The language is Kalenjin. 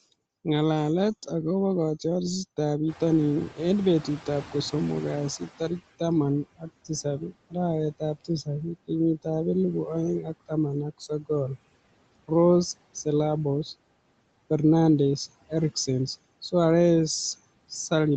Ng'alalet akobo kotiorsetab bitonin eng betutab kosomok kasi tarik taman ak tisab, arawetab tisab, kenyitab elebu oeng ak taman ak sokol :Rose, Ceballos, Fernandes, Eriksen ,Soares, Saliba